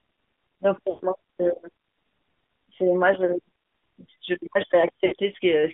Donc, moi, je, c'est moi, je, je, moi, je vais accepter ce que, ce